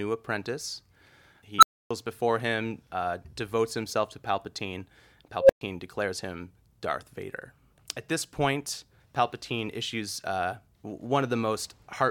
apprentice. He kneels before him, uh, devotes himself to Palpatine. Palpatine declares him Darth Vader. At this point, Palpatine issues uh, one of the most heart